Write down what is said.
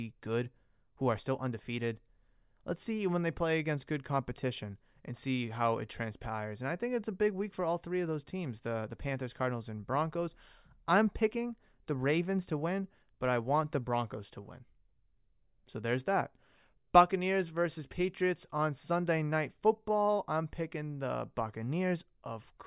be good, who are still undefeated let's see when they play against good competition and see how it transpires. And I think it's a big week for all three of those teams the, the Panthers, Cardinals, and Broncos. I'm picking the Ravens to win, but I want the Broncos to win. So there's that. Buccaneers versus Patriots on Sunday Night Football. I'm picking the Buccaneers. Of